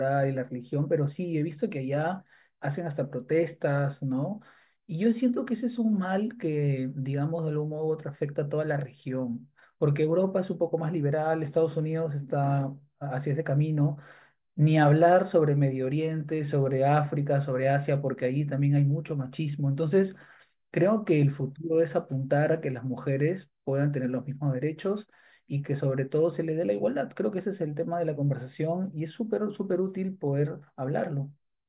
moral y la religión, pero sí, he visto que allá hacen hasta protestas, ¿no? Y yo siento que ese es un mal que, digamos, de algún modo u otro afecta a toda la región, porque Europa es un poco más liberal, Estados Unidos está hacia ese camino, ni hablar sobre Medio Oriente, sobre África, sobre Asia, porque allí también hay mucho machismo. Entonces, creo que el futuro es apuntar a que las mujeres puedan tener los mismos derechos y que sobre todo se les dé la igualdad. Creo que ese es el tema de la conversación y es súper, súper útil poder hablarlo.